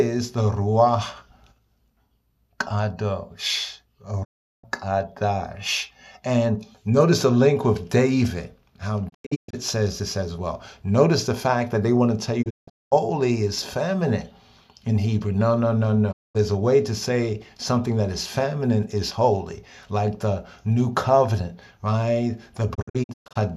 is the ruach Rakadosh. Rakadash. And notice the link with David, how David says this as well. Notice the fact that they want to tell you that holy is feminine in Hebrew. No, no, no, no. There's a way to say something that is feminine is holy, like the new covenant, right? The Brit